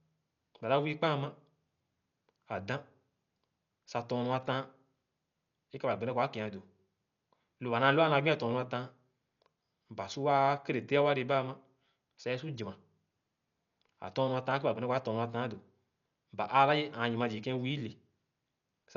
ba dáp wii kpãn, adãn sah tɔn nɔɔ ãtããn é kẽ ba gbi tẽn kɔ ã kia dõ. Ló ba naa lõ ã naa gbi ãtɔ̃n nɔɔ atããn ba su wa kereteh é ãwã le bah ãmã sah ye su zii-ma ã tɔɔn nɔɔ atããn kẽ ba gbitén kɔ ãlɔ̃ɔn nɔɔ atããn do. Ba ããra ye ããn yima zii ké wii lé za